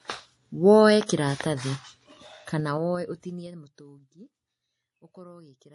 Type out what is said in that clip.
woe kĩratahi, kana woe ũtinie mũtũngi, ũkorwo ũgĩkĩra